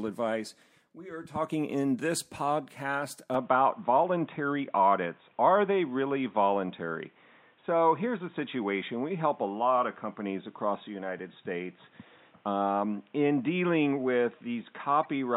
advice. We are talking in this podcast about voluntary audits. Are they really voluntary? So here's the situation we help a lot of companies across the United States. Um, in dealing with these copyright